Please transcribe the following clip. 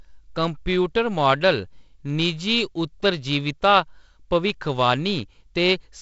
computer model निजी उत्तरजीविता भविक्खबानी ते